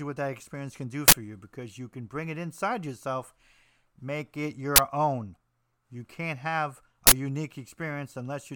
you what that experience can do for you because you can bring it inside yourself, make it your own. You can't have a unique experience unless you're